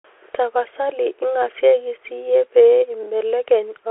tapasali ing'asieki ssiyie pii imbelekeny